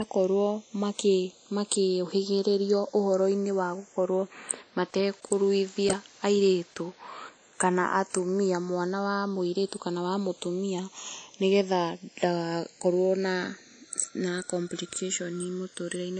marakorwo makĩũhĩgĩrĩrio ũhoro-inĩ wa gũkorwo matekũruithia airĩtu kana atumia, mwana wa mũirĩtu kana wa mũtumia, nĩgetha ndagakorwo na complications mũtũrĩre-inĩ